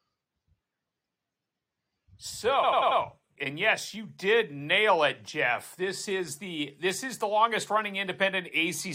So, and yes, you did nail it, Jeff. This is the this is the longest running independent ACC